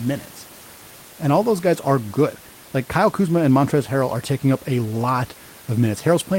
minutes, and all those guys are good. Like Kyle Kuzma and Montrezl Harrell are taking up a lot of minutes. Harrell's playing